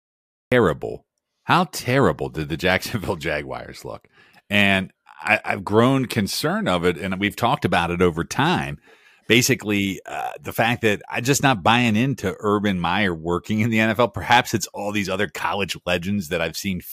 terrible how terrible did the Jacksonville Jaguars look? And I, have grown concerned of it, and we've talked about it over time. Basically, uh, the fact that I'm just not buying into Urban Meyer working in the NFL. Perhaps it's all these other college legends that I've seen